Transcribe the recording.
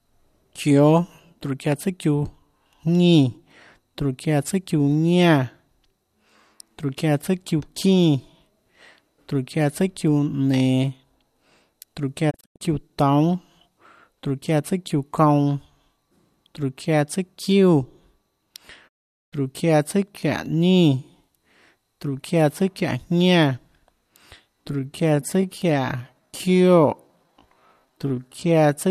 çióâ, tróhå çiáã tsùâ çiúã, tróhå çiáã tsùâ çiúã çióâ, tróhå çiáã tsùâ çiúã jñínã. tróhå çiáã tsùâ çiúã ñánã. tróhå çiáã âtsùâ çiúã çínã, tróhå çiáã tsùâ çiúã nenå. tróhå çiáã tsùâ çiúã toúnâ, tróhå çiáã tsùâ çiúã kounã. tróhå çiáã tsùâ çiúã. tróhå çiáã tsùâ çiáhå ñínâ. tróhå çiáã tsùâ çiáhå jñánâ, tróhå çiáã tsùâ çiáhå jñánã, tróhå çiáã tsùâ çiáhå çioè. tróhå çiáã tsùâ